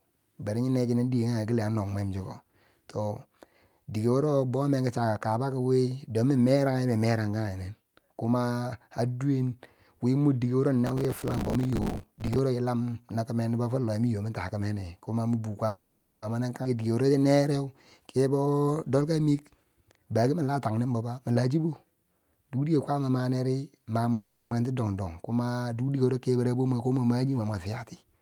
bari nyo ne chinen dike kange a nom mwemchiko, to dike wuro bo men ki chaka kaba wei, don min merangyi min merang kange nen, kuma har duwen wimor dike wuro doknye filang bomiyo dike wuro yilan na kime nobbo fo lowe bo mi yo min ta ki mene, kuma min bukwaama nen kang ki dike wuro cho neyereu kebo dolkamik, bawe kimin la tannimbo ba, mi la chi bo, duk dike kwaama ma neri ma ti dong dong kuma duk dike kebo rabo mwe ko mwo manye mani mwa fiya ti